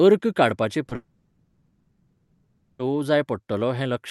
अर्क काडपाचे स्टोव जाय पडटलो हें